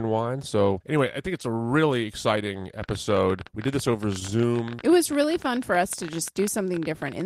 in wine. So, anyway, I think it's a really exciting episode. We did this over Zoom. It was really fun for us to just do something different. In this